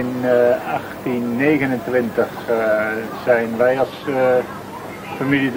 1829 eh, eh, zijn wij als familie